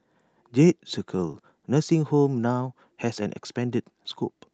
jade circle nursing home now has an expanded scope